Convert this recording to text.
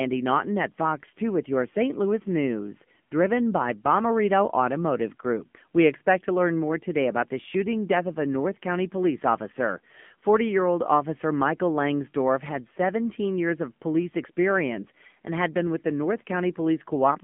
Randy Naughton at Fox 2 with your St. Louis news, driven by Bomarito Automotive Group. We expect to learn more today about the shooting death of a North County police officer. 40 year old officer Michael Langsdorf had 17 years of police experience and had been with the North County Police Cooperative